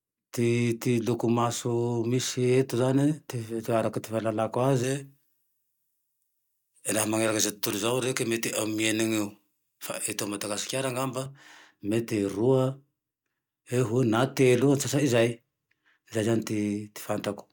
Ty, ty loko maso misy eto zane, ty araky fahalalako aze, laha maneran'ezao tontolo ezao reke mety enine eo, fa eto madagasikara angamba mety roa eo ho eo na telo eo, antsasa izay, zay zane ty, ty fantako